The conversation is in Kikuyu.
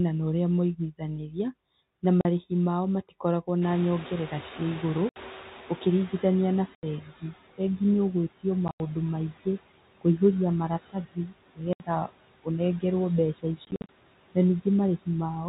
na ũrĩa mwaiguithanĩria na marĩhi mao matikoragwo na nyongerera cia igũrũ ũkĩringithania na bengi, bengi nĩ ũgwĩtio maũndũ maingĩ, kũiyũria maratathi nĩgetha ũnengerwo mbeca icio na ningĩ marĩhi mao